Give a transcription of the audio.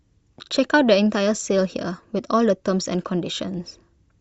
check out their entire sale here with all the terms and conditions